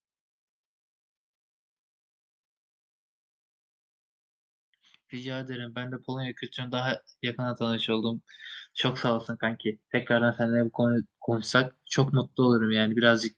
Rica ederim. Ben de Polonya kültürünü daha yakına tanış oldum. Çok sağ olsun kanki. Tekrardan seninle bu konu konuşsak çok mutlu olurum yani. Birazcık daha